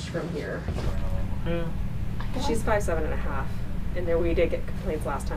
from here. Okay. She's five seven and a half, and there we did get complaints last time